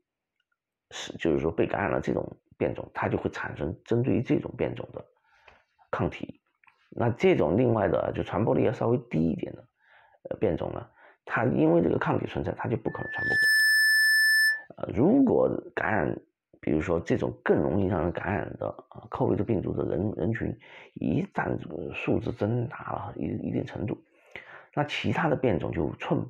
是就是说被感染了这种变种，它就会产生针对于这种变种的抗体，那这种另外的就传播力要稍微低一点的呃变种呢，它因为这个抗体存在，它就不可能传播过去了。呃，如果感染，比如说这种更容易让人感染的，啊，科威特病毒的人人群，一旦这个数字增大了一一定程度，那其他的变种就寸